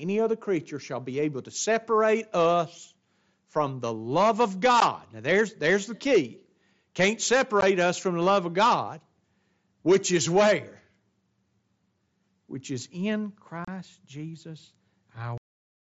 any other creature shall be able to separate us from the love of God. Now, there's, there's the key. Can't separate us from the love of God, which is where? Which is in Christ Jesus our